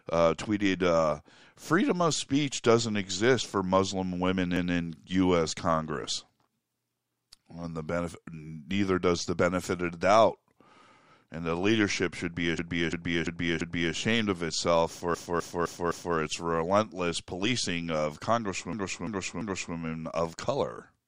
uh, tweeted, uh, "Freedom of speech doesn't exist for Muslim women in U.S. Congress, and the benefit, neither does the benefit of doubt." and the leadership should be ashamed of itself for its relentless policing of congresswomen of color.